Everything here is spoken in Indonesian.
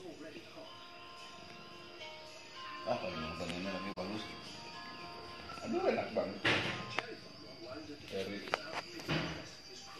ah kalau mountain ini lagi bagus aduh enak banget